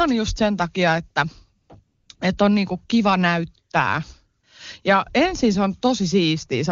just sen takia, että, että on niinku kiva näyttää – ja ensin se siis on tosi siistiä. Sä